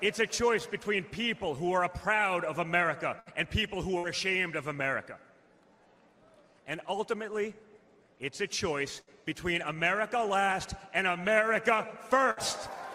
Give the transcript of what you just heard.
It's a choice between people who are proud of America and people who are ashamed of America. And ultimately, it's a choice between America last and America first.